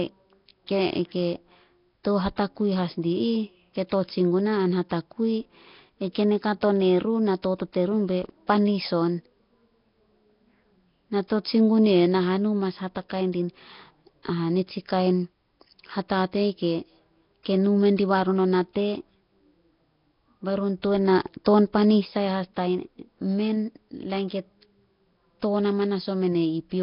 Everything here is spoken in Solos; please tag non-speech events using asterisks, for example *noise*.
ke tou hatakui as di ih, ke tot sin guna a hatakui, e ken e kato ne run, na totot terun be panis on. Na tot sin gun yu eh nahanu mas hatakai din *hesitation* nitsi kain hatatei ke- ke nu mendi barun o nate bai run tuan na toon panis sai as dai men lain ke toon amanas omen *unintelligible* pion